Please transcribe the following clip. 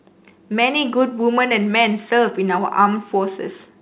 many good women and men serve in our armed forces